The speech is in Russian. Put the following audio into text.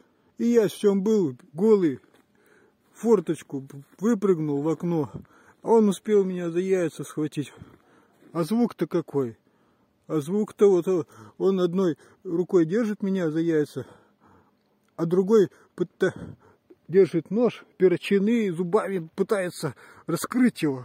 И я с чем был голый, форточку выпрыгнул в окно. А он успел меня за яйца схватить. А звук-то какой? А звук-то вот он одной рукой держит меня за яйца, а другой держит нож, перочины зубами пытается раскрыть его.